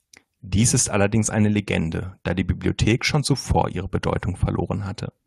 Dies ist allerdings eine Legende, da die Bibliothek schon zuvor ihre Bedeutung verloren hatte.